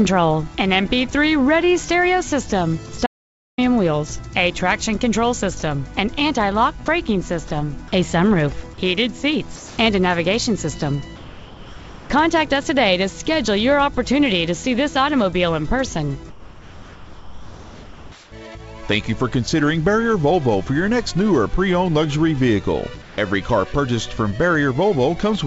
control, an MP3 ready stereo system, stylish premium wheels, a traction control system, an anti lock braking system, a sunroof, heated seats, and a navigation system. Contact us today to schedule your opportunity to see this automobile in person. Thank you for considering Barrier Volvo for your next new or pre-owned luxury vehicle. Every car purchased from Barrier Volvo comes